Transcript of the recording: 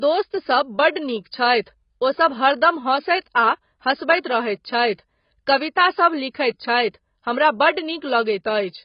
दोस्तसब बड्ड नीक छथि, ओसब हरदम हसैत आ हसबैत रहैत छथि, कवितासब लिखैत छथि, हमरा बड्ड नीक लगैत अछि।